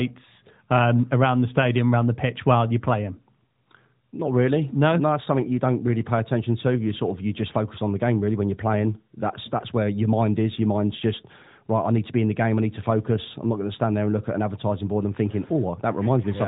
lights um, around the stadium, around the pitch while you play them? Not really. No, no, that's something you don't really pay attention to. You sort of you just focus on the game really when you're playing. That's that's where your mind is. Your mind's just right. I need to be in the game. I need to focus. I'm not going to stand there and look at an advertising board and thinking, oh, that reminds me of